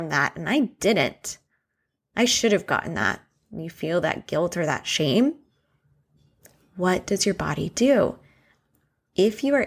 that, and I didn't. I should have gotten that. You feel that guilt or that shame. What does your body do? If you are